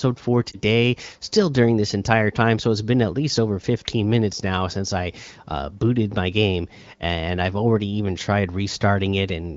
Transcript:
for today. Still during this entire time, so it's been at least over 15 minutes now since I uh, booted my game, and I've already even tried restarting it and